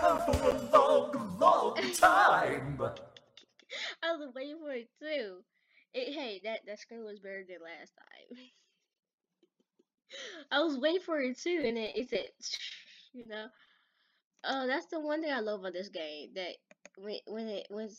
for a long, long time. I was waiting for it too. It, hey, that that screen was better than last time. I was waiting for it too, and then it said, you know. Oh, that's the one thing I love about this game that when it was